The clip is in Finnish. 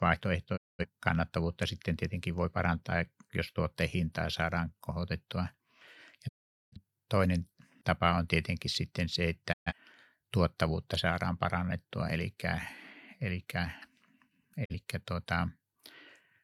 vaihtoehto kannattavuutta sitten tietenkin voi parantaa, jos tuotteen hintaa saadaan kohotettua. Ja toinen tapa on tietenkin sitten se, että tuottavuutta saadaan parannettua, eli, eli, eli tuota,